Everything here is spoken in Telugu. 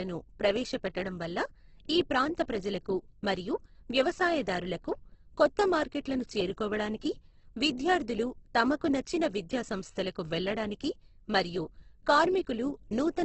ప్రవేశపెట్టడం వల్ల ఈ ప్రాంత ప్రజలకు మరియు వ్యవసాయదారులకు కొత్త మార్కెట్లను చేరుకోవడానికి, విద్యార్థులు తమకు నచ్చిన విద్యా సంస్థలకు వెళ్ళడానికి మరియు కార్మికులు నూతన